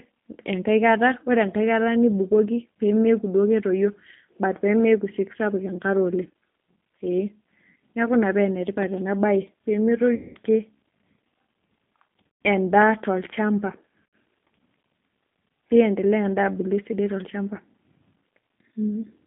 enkae kata, ore enkae kata nibukoki pemeeku duo ketoyio, but pemeeku si kisapuk enkare oleng. Ee. Neeku ina pa enetipat enabae, pemetoyu ake endaa tolchamba. Piendelea endaa abulu esidai tolchamba.